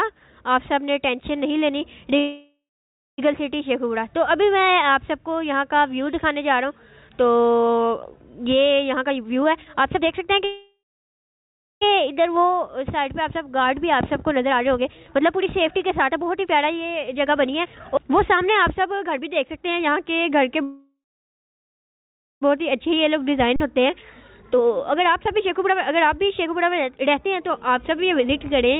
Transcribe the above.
आप सब ने टेंशन नहीं लेनी रीगल सिटी शेखुड़ा तो अभी मैं आप सबको यहाँ का व्यू दिखाने जा रहा हूँ तो ये यहाँ का व्यू है आप सब देख सकते हैं कि इधर वो साइड पे आप सब गार्ड भी आप सबको नज़र आ रहे हो होगे मतलब पूरी सेफ्टी के साथ है बहुत ही प्यारा ये जगह बनी है वो सामने आप सब घर भी देख सकते हैं यहाँ के घर के बहुत ही अच्छे ये लोग डिज़ाइन होते हैं तो अगर आप सब शेखुपुरा में अगर आप भी शेखुपुरा में रहते हैं तो आप सब भी ये विज़िट करें